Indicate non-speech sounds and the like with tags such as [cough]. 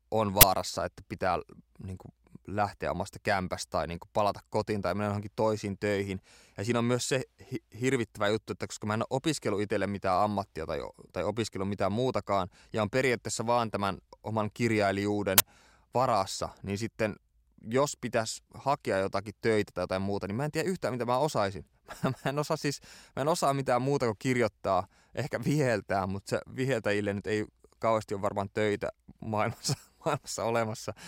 on vaarassa, että pitää niin kuin, lähteä omasta kämpästä tai niin kuin palata kotiin tai mennä johonkin toisiin töihin. Ja siinä on myös se hirvittävä juttu, että koska mä en ole opiskellut itselle mitään ammattia tai, tai opiskellut mitään muutakaan ja on periaatteessa vaan tämän oman kirjailijuuden varassa, niin sitten jos pitäisi hakea jotakin töitä tai jotain muuta, niin mä en tiedä yhtään mitä mä osaisin. [laughs] Mä en osaa siis, mä en osaa mitään muuta kuin kirjoittaa, ehkä viheltää, mutta se viheltäjille nyt ei kauheasti ole varmaan töitä maailmassa [laughs] maailmassa olemassa.